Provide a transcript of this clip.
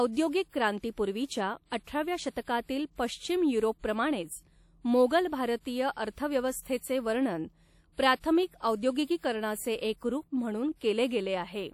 औद्योगिक क्रांतीपूर्वीच्या अठराव्या शतकातील पश्चिम युरोपप्रमाणेच, मोगल भारतीय अर्थव्यवस्थेचे वर्णन प्राथमिक औद्योगिकीकरणाचे एक रूप म्हणून केले गेले आहे.